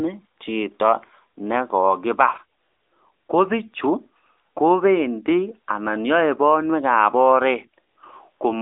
chito nekikibar kobichu kobendi akwai banwek ab oret